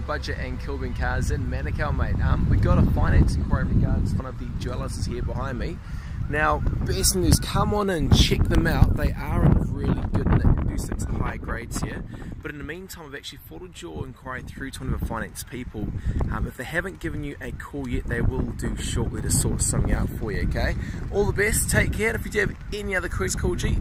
Budget and Kilburn Cars in Manukau, mate. Um, we got a finance inquiry in regards to of the Dualis here behind me. Now, best news, come on and check them out. They are really good and do six the higher grades here. But in the meantime, I've actually followed your inquiry through to one of the finance people. Um, if they haven't given you a call yet, they will do shortly to sort something out for you, okay? All the best, take care. And if you do have any other questions, Kuljeet,